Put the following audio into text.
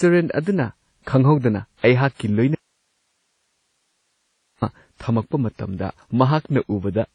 restaurant ꯑꯗꯨꯅ ꯈꯪꯍꯧꯗꯅ ꯑꯩꯍꯥꯛꯀꯤ ꯂꯣꯏꯅꯕꯤꯒꯤ ꯑꯃ ꯊꯝꯃꯛꯄ ꯃꯇꯝꯗ ꯃꯍꯥꯛꯅ ꯎꯕꯗ